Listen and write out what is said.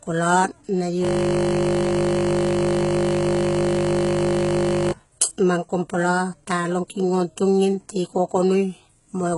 kolo na iyo mang, kong polo talong kingong